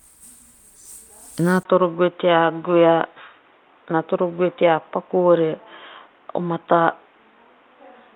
Naa toro goe tea paku are o mata